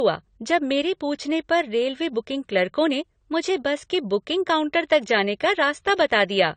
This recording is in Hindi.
हुआ जब मेरे पूछने पर रेलवे बुकिंग क्लर्कों ने मुझे बस के बुकिंग काउंटर तक जाने का रास्ता बता दिया।